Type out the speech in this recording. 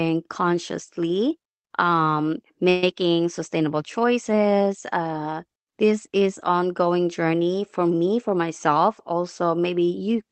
consciously, um, making sustainable choices. Uh, this is ongoing journey for me, for myself. Also, maybe you